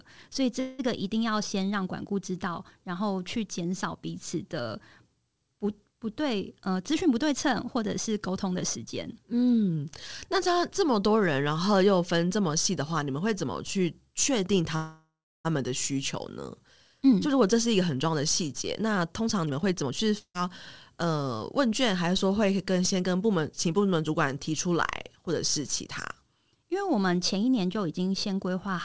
所以这个一定要先让管顾知道，然后去减少彼此的。不对，呃，资讯不对称或者是沟通的时间。嗯，那他这么多人，然后又分这么细的话，你们会怎么去确定他们的需求呢？嗯，就如果这是一个很重要的细节，那通常你们会怎么去发呃问卷，还是说会跟先跟部门请部门主管提出来，或者是其他？因为我们前一年就已经先规划